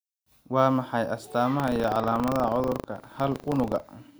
Waa maxay astamaha iyo calaamadaha cudurka hal unugga?